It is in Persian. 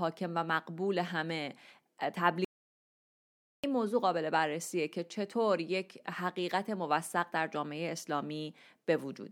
حاکم و مقبول همه تبلیغ این موضوع قابل بررسیه که چطور یک حقیقت موثق در جامعه اسلامی به وجود